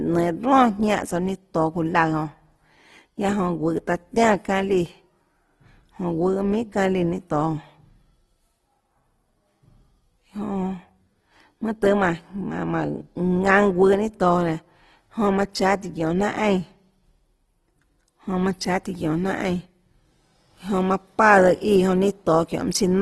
toå çiónhå mønã siã